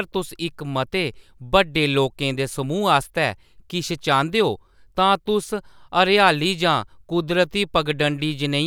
तुस इक मते बड्डे लोकें दे समूह् आस्तै किश चांह्‌‌‌दे ओ, तां तुस हरेआली जां कुदरती पगडंडी जनेहियां